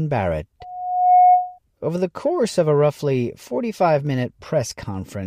Barrett. Over the course of a roughly 45 minute press conference